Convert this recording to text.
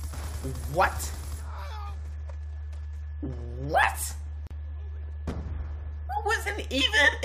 What? What? I wasn't even in